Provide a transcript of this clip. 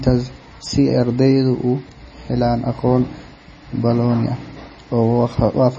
si ardaydu u helaan aqoon ballaaran oo